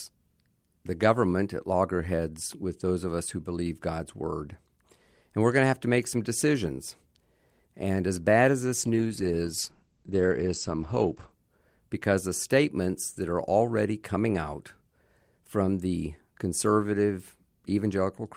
the government at loggerheads with those of us who believe God's Word. And we're going to have to make some decisions. And as bad as this news is, there is some hope because the statements that are already coming out from the conservative evangelical